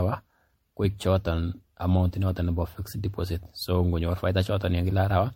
koik choton , amount noto nebo fixed deposit so ngonyor faida ichoton en kila arawa